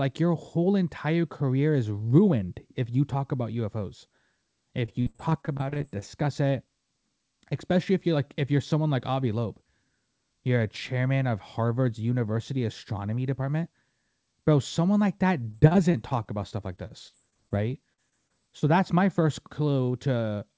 like, your whole entire career is ruined if you talk about UFOs if you talk about it, discuss it, especially if you're like if you're someone like Avi Loeb, you're a chairman of Harvard's University Astronomy Department, bro. Someone like that doesn't talk about stuff like this, right? So that's my first clue to